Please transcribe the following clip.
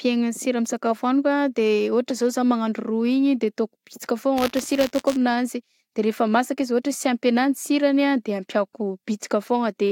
hampihegna sira amin'ny sakafo hohaniko de ôhatra zao za magnandro ro igny de ataoko bitsiky foagna ôhatra sira ataoko aminazy de rehefa masaka izy ôhatra sy ampy anah ny sirany a ampiako bitsika foagna de